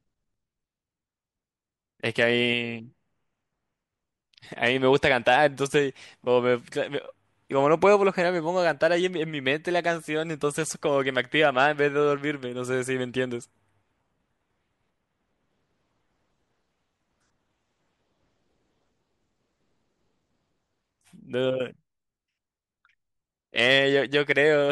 Es que a mí, a mí me gusta cantar, entonces como, me- cla- me- y como no puedo por lo general me pongo a cantar ahí en mi, en mi mente la canción, entonces eso como que me activa más en vez de dormirme. No sé si me entiendes. No, eh, yo, yo creo,